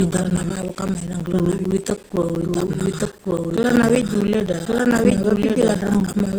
tap necha ve kama ithang klan avik du uthi tek ura uthi tap necha. Klan a vik de chule de kama veng bik de cha drem